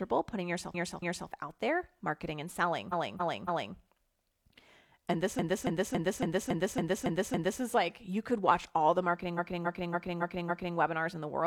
putting yourself out there, marketing and selling. And this is like, you could watch all the marketing webinars in the world.